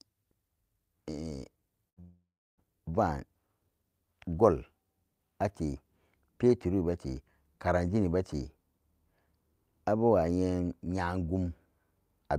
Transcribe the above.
va'an-va'an gold ate petrol bete kananzir bete abewa nyen nyagum